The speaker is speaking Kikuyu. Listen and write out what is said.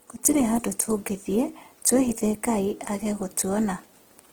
Gũtirĩ handũ tũngĩthiĩ twĩhithe Ngai aage gũtuona